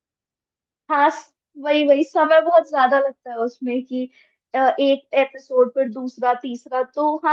हाँ स- वही वही समय बहुत ज्यादा लगता है उसमें कि अ, एक एपिसोड पर दूसरा तीसरा तो